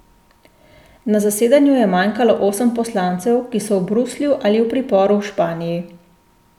Na zasedanju je manjkalo osem poslancev, ki so v Bruslju ali v priporu v Španiji.